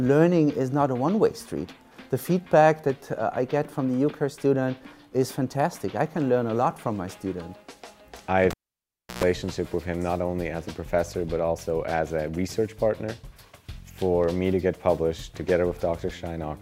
learning is not a one-way street. The feedback that uh, I get from the UCARE student is fantastic. I can learn a lot from my student. I've relationship with him not only as a professor but also as a research partner for me to get published together with Dr. Steinacher